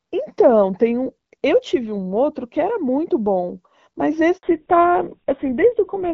Então, tem um, eu tive um outro que era muito bom, mas esse tá, assim, desde o começo